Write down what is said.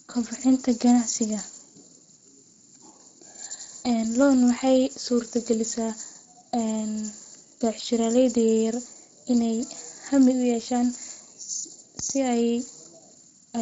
Kobcinta ganacsiga becshiraleyda yaryar inaay hami uyeeshan si